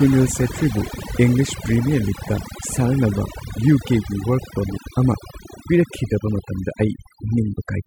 ꯁꯨꯅꯤꯜ ꯁꯦꯠꯇ꯭ꯔꯤꯕꯨ English premier ꯂꯤꯒꯇ ꯁꯥꯟꯅꯅꯕ ꯌꯨ. ꯀꯦ. ꯒꯤ ꯋꯔꯛ ꯄꯔꯃꯤꯠ ꯑꯃ ꯄꯤꯔꯛꯈꯤꯗꯕ ꯃꯇꯝꯗ ꯑꯩ ꯅꯤꯡꯕ ꯀꯥꯏꯈꯤ꯫